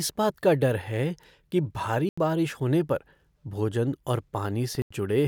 इस बात का डर है कि भारी बारिश होने पर भोजन और पानी से जुड़े